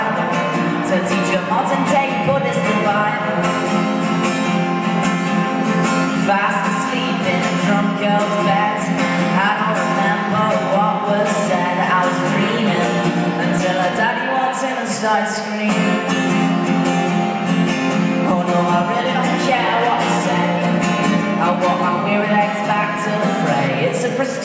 I don't remember what was said I was dreaming Until a daddy walks in and starts screaming Oh no, I really don't care what